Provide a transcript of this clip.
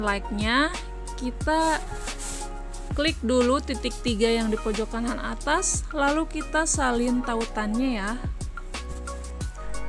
like-nya, kita klik dulu titik tiga yang di pojok kanan atas, lalu kita salin tautannya ya.